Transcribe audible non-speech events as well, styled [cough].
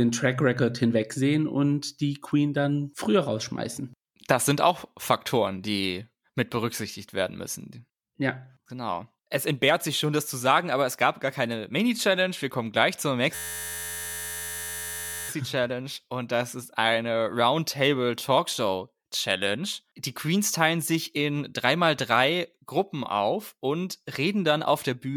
den Track Record hinwegsehen und die Queen dann früher rausschmeißen das sind auch Faktoren, die mit berücksichtigt werden müssen. Ja. Genau. Es entbehrt sich schon, das zu sagen, aber es gab gar keine Mini-Challenge. Wir kommen gleich zur Maxi-Challenge [laughs] und das ist eine Roundtable-Talkshow. Challenge. Die Queens teilen sich in 3x3 Gruppen auf und reden dann auf der Bühne